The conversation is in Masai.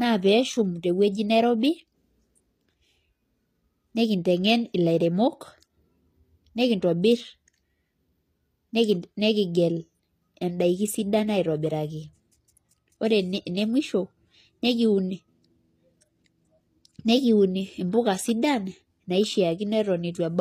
naa pee eshum teweji neirobi nikitengen ilairemok kigel idakin esidai aitobiraki, ore enemusho nikiun imbuka sidan naishaakino etu ebau